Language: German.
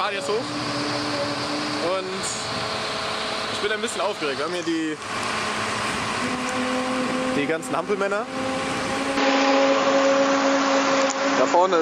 fahren jetzt hoch und ich bin ein bisschen aufgeregt. Wir haben hier die, die ganzen Ampelmänner. Da vorne